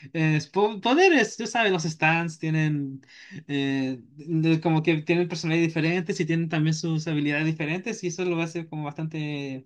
eh, po- poderes, tú sabes, los stands tienen eh, de- como que tienen personalidades diferentes y tienen también sus habilidades diferentes y eso lo hace como bastante